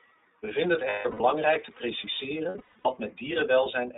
Wij vinden het echter belangrijk te preciseren wat met dierenwelzijn en